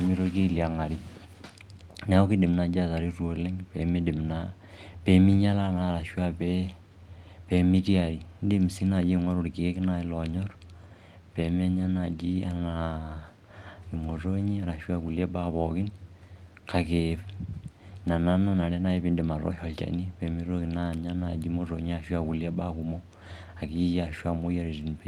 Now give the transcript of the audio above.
ailiang'ari. Neeku kiindim naai ataretu oleng peemidim naa, peeminyala ashu peemitiari. Iindim sii naai aing'oru irkiek naai loonyorr pemenya naaji enaa imotonyi arashu kulie baa pookin kake ina naa nanenare piindim atoosho olchani pemitoki naa anya imotonyi ashu kulie baak kumok akeyie ashu imwoyiaritin